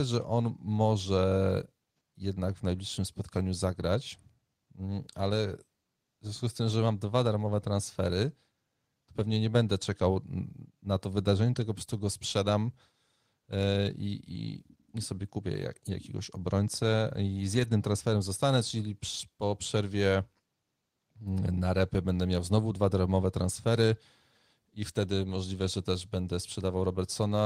że on może jednak w najbliższym spotkaniu zagrać, mm, ale w związku z tym, że mam dwa darmowe transfery, to pewnie nie będę czekał na to wydarzenie, tylko po prostu go sprzedam y, i, i i sobie kupię jak, jakiegoś obrońcę i z jednym transferem zostanę, czyli po przerwie mm, na repy będę miał znowu dwa darmowe transfery i wtedy możliwe, że też będę sprzedawał Robertsona,